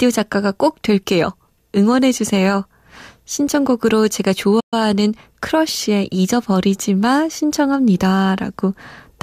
작가가 꼭 될게요. 응원해주세요. 신청곡으로 제가 좋아하는 크러쉬의 잊어버리지 마 신청합니다. 라고